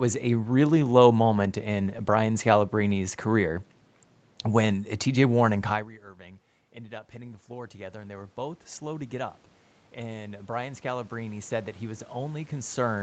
was a really low moment in Brian Scalabrine's career when TJ Warren and Kyrie Irving ended up hitting the floor together and they were both slow to get up. And Brian Scalabrine said that he was only concerned